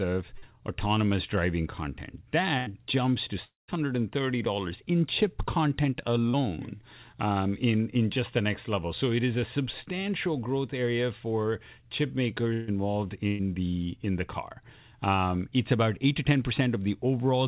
of autonomous driving content. That jumps to $630 in chip content alone um, in, in just the next level. So it is a substantial growth area for chip makers involved in the in the car. Um, it's about 8 to 10% of the overall